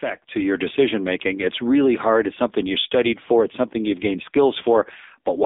effect to your decision making. It's really hard. It's something you've studied for. It's something you've gained skills for. But